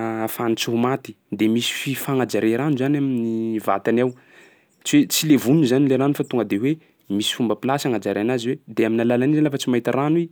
tsy ho maty. De misy fi- fagnajaria rano 'zany amin'ny vatany ao, tsy hoe tsy levoniny 'zany le rano fa tonga de hoe misy fomba plasy agnajaria anazy hoe, de amin'ny alalan'igny zany lafa tsy mahita rano i